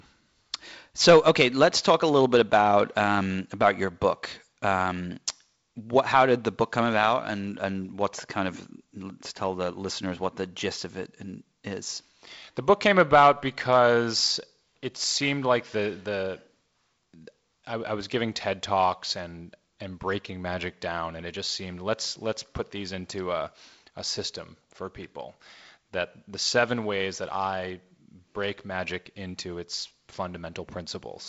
So, okay, let's talk a little bit about um, about your book. Um, what how did the book come about and and what's the kind of let's tell the listeners what the gist of it is. The book came about because it seemed like the the I, I was giving TED talks and and breaking magic down, and it just seemed let's let's put these into a a system for people that the seven ways that I break magic into its fundamental principles,